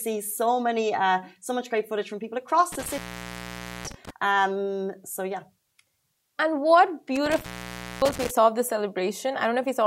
see so many, uh, so much great footage from people across Um, so yeah. And what saw of the celebration. I don't know if you saw